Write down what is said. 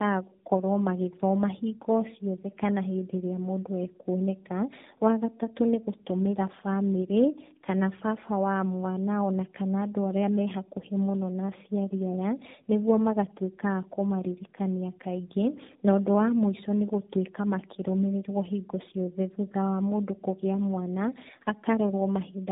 a gũkorwo magĩthoma hingo ciothe kana hĩndĩ ĩrĩa mũndũ ekuoneka, wa gatatũ nĩgũtũmĩra bamĩrĩ, kana baba wa mwana ona kana andũ arĩa me hakuhĩ mũno na aciari aya, nĩguo magatuĩka a kũmaririkania kaingĩ, na ũndũ wa mũico nĩgũtuĩka makĩrũmĩrĩrwo hingo ciothe thutha wa mũndũ kũgĩa mwana, akarorwo mahinda